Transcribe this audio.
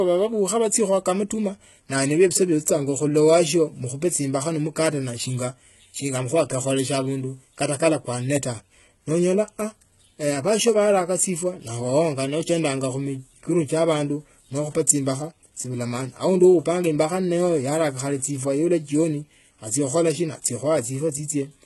babkha bachie khuaka amatuma ne naye nibise bia achichanga khulola wasio mkhupe chimbakha mkatiana shinga amakhuwa kekholekhe abindu kata kekhole la. No onyala aah basio baraka chifwa newe oonga nochendanya khu mikuru chia abandu nokhupa chimbakha chibula maana aundi okhupa imbakha naye yaraka chifwa neola jioni naachia khikholashina achia khuaya chifwa chichye